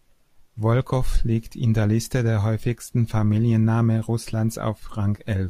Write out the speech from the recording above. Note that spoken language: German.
Wolkow liegt in der Liste der häufigsten Familienname Russlands auf Rang elf.